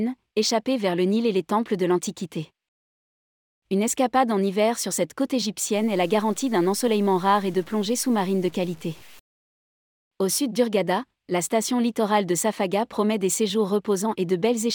échappée vers le Nil et les temples de l'Antiquité. Une escapade en hiver sur cette côte égyptienne est la garantie d'un ensoleillement rare et de plongées sous-marines de qualité. Au sud d'Urgada, la station littorale de Safaga promet des séjours reposants et de belles